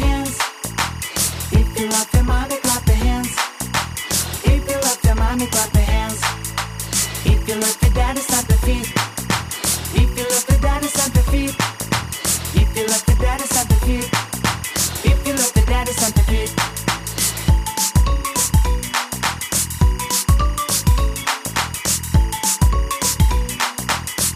hands. If you love your mommy, clap your hands. If you love your mommy, clap your hands. If you love your daddy, stamp your feet. If you love your daddy, stamp your feet. If you love your daddy, stamp your feet. If you love your daddy, stamp your feet.